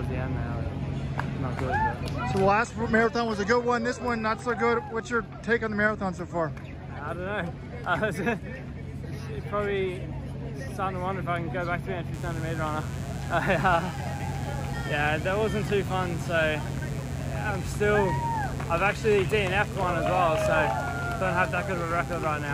the end there not good. But. So the last marathon was a good one. This one not so good. What's your take on the marathon so far? I don't know. I was, probably starting to wonder if I can go back to being a 1500 meter runner. Uh, yeah, that wasn't too fun. So I'm still. I've actually DNF'd one as well. So don't have that good of a record right now